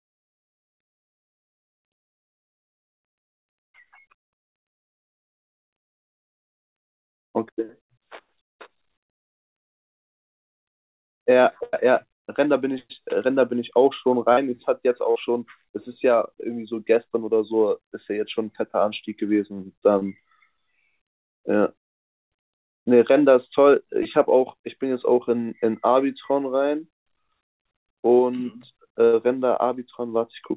okay. Ja, ja, ja. Render bin ich, Render bin ich auch schon rein. Es hat jetzt auch schon, es ist ja irgendwie so gestern oder so, ist ja jetzt schon ein fetter Anstieg gewesen. Dann, ja. Ne, Render ist toll. Ich habe auch, ich bin jetzt auch in, in Arbitron rein und äh, Render, Arbitron, warte, ich guck